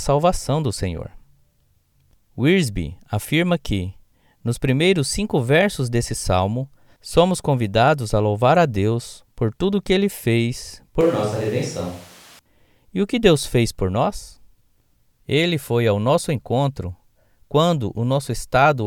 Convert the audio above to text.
salvação do Senhor. Wiersbe afirma que, nos primeiros cinco versos desse salmo, somos convidados a louvar a Deus por tudo o que ele fez por nossa redenção. E o que Deus fez por nós? Ele foi ao nosso encontro quando o nosso estado